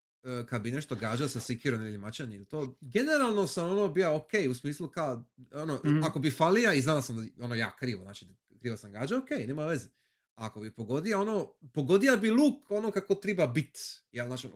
kad bi nešto gađao sa sikirom ili Mačan ili to, generalno sam ono bio ok, u smislu kao, ono, mhm. ako bi falija i znala sam ono ja krivo, znači krivo sam gađao, ok, nema veze. Ako bi pogodio, ono, pogodio bi luk ono kako treba bit, ja znači ono,